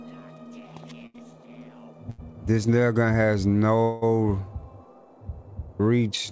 this nail gun has no reach,